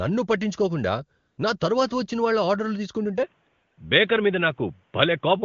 నన్ను పట్టించుకోకుండా, నా తరువాత వచ్చిన వాళ్ళ ఆర్డర్లు తీసుకుంటుంటే, బేకర్ మీద నాకు భలే